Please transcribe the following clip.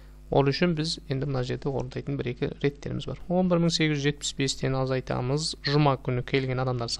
ол үшін біз енді мына жерде орындайтын бір екі реттеріміз бар 11875-тен азайтамыз жұма күні келген адамдар